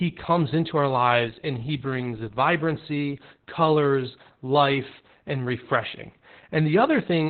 He comes into our lives and He brings vibrancy, colors, life, and refreshing. And the other thing